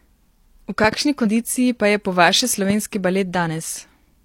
V kakšni kondiciji pa je po vaše slovenski balet danes?